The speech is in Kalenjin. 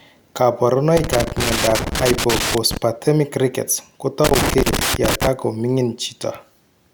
Kaborunoikap miondop Hypophosphatemic rickets kotouge yatakoming'in chito